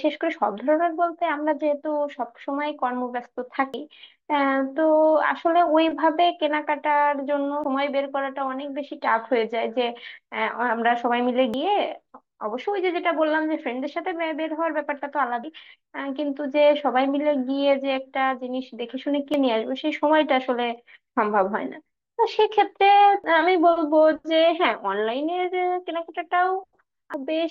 বিশেষ করে সব ধরনের বলতে আমরা যেহেতু সব সময় কর্মব্যস্ত থাকি আহ, তো আসলে ওইভাবে কেনাকাটার জন্য সময় বের করাটা অনেক বেশি টাফ হয়ে যায় যে আহ, আমরা সবাই মিলে গিয়ে অবশ্য ওই যে যেটা বললাম যে ফ্রেন্ডদের সাথে বে- বের হওয়ার ব্যাপারটা তো আলাদাই আহ, কিন্তু যে সবাই মিলে গিয়ে যে একটা জিনিস দেখে শুনে কিনে নিয়ে আসবো সেই সময়টা আসলে সম্ভব হয় না তো সেক্ষেত্রে আমি বলবো যে হ্যাঁ অনলাইনের কেনাকাটাটাও বেশ